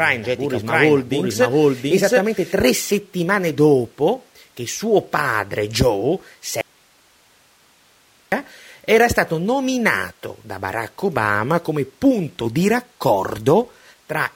energetica ucraina Burisma Holdings, esattamente tre settimane dopo che suo padre Joe, sempre era stato nominato da Barack Obama come punto di raccordo tra